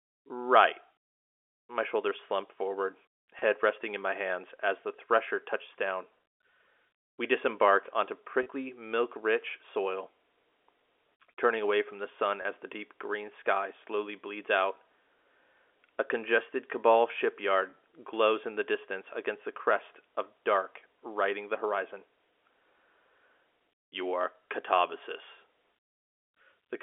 Right. My shoulders slump forward, head resting in my hands as the thresher touches down. We disembark onto prickly, milk rich soil, turning away from the sun as the deep green sky slowly bleeds out a congested Cabal shipyard glows in the distance against the crest of dark riding the horizon. You are Catabasis. The